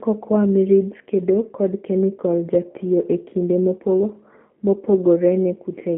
cocoa mirids: kedo kod chemical jatiyo e kinde mopogore ne kute